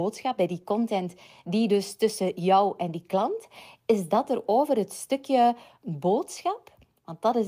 boodschap, bij die content, die dus tussen jou en die klant, is dat er over het stukje boodschap want dat is